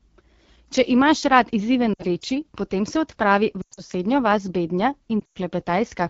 Če imaš rad izzive narečij, potem se odpravi v sosednjo vas Bednja in poklepetaj s